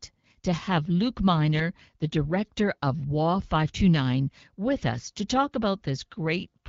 to have Luke Minor, the director of WA 529, with us to talk about this great